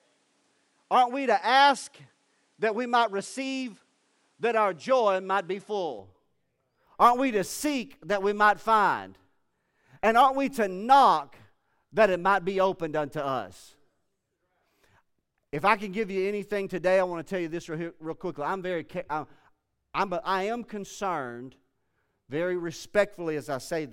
Aren't we to ask that we might receive, that our joy might be full? Aren't we to seek that we might find? And aren't we to knock that it might be opened unto us? If I can give you anything today, I want to tell you this real, real quickly. I'm very, I'm, I'm, I am concerned, very respectfully as I say